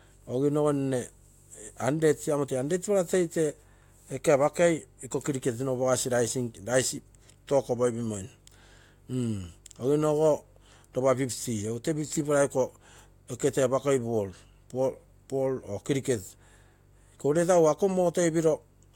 Oginogo mne hundred, amo tee hundredpla toi tee oke apakei iko kigite nogu apagasi rice, rice took poipimoi mm, oginogo lopa fifty, egu tee fiftypla oke toi apakei poll, poll or kigik, iko ureita egu ako moo toi piro,